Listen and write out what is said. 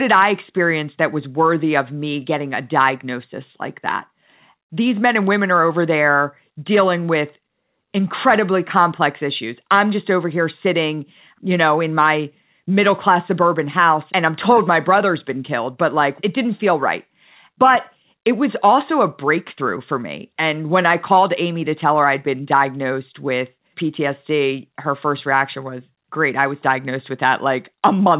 did I experience that was worthy of me getting a diagnosis like that? These men and women are over there dealing with incredibly complex issues. I'm just over here sitting, you know, in my middle class suburban house and I'm told my brother's been killed, but like it didn't feel right. But it was also a breakthrough for me. And when I called Amy to tell her I'd been diagnosed with PTSD, her first reaction was, Great, I was diagnosed with that like a month